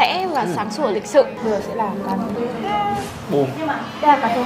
sẽ và ừ. sáng sủa lịch sự giờ sẽ là quán thứ hai Boom. Đây là cả số